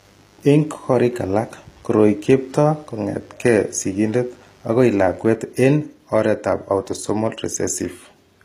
Eng' korik alak ,koroi keipto kong'etke sigindet akoi lakwet eng' oretab autosomal recessive.